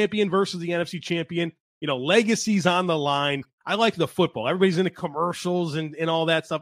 champion versus the NFC champion. You know, legacies on the line. I like the football. Everybody's into commercials and, and all that stuff.